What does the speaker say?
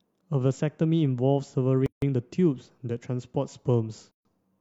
a vasectomy involves severing the tubes that transport sperms